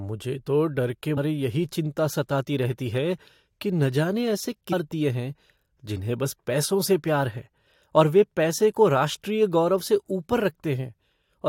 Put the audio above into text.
मुझे तो डर के मारे यही चिंता सताती रहती है कि ना जाने ऐसे भारतीय हैं जिन्हें बस पैसों से प्यार है और वे पैसे को राष्ट्रीय गौरव से ऊपर रखते हैं